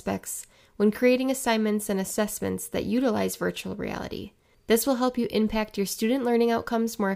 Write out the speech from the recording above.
aspects when creating assignments and assessments that utilize virtual reality. This will help you impact your student learning outcomes more